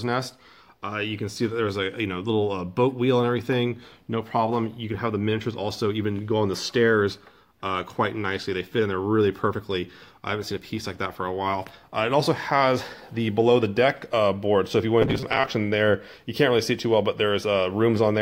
nest. Uh, you can see that there's a you know little uh, boat wheel and everything, no problem. You can have the miniatures also even go on the stairs uh, quite nicely. They fit in there really perfectly. I haven't seen a piece like that for a while. Uh, it also has the below the deck uh, board, so if you want to do some action there, you can't really see it too well, but there's uh, rooms on there